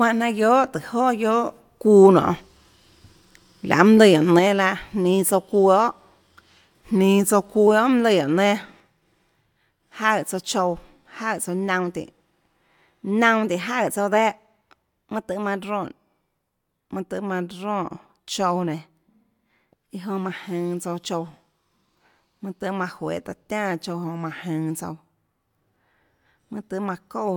jaøè tsouã chouãjaøè tsouã naunãtínå naunã tínhå jaøè tsouã dehâ mønã tøhê manã ronè mønã tøhê manã ronè chouã nénå ã jonã manã jønå tsouã chouãmønâ tøhê manã juehå taã tiánã chouã jonã jonã manã jønå tsouãmanâ tøhê aã çoúã chouã jonã nénå iã jonã jninå tsouã çuuãguiohàjninå tsouã çuuãlaã enã jmonå ñiúnhå jnanà mønâ lùã guióå nénâ jenè jnanà jninå tsouã çuuã íã paâ bahâ çuuã jonã guiohàlíã jaønê paâ çuuã jonã guiohà janê laã nenã bahâ lùã çuuã jonã nionê niónhã sùå guióhàbahâ çuuã jonã guiohà nionê niónhã